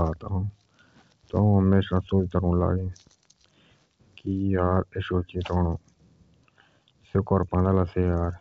बात आअ त हाऊ हमेशा सोचदा रोऊं लागे कि एसो चेइतो कणों करपान्दा ला से